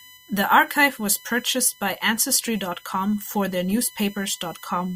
The archive was purchased by Ancestry dot com for their newspapers dot com